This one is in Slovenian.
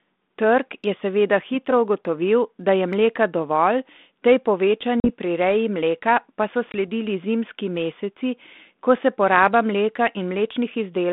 Trg je seveda hitro ugotovil, da je mleka dovolj, tej povečani prireji mleka pa so sledili zimski meseci, ko se poraba mleka in mlečnih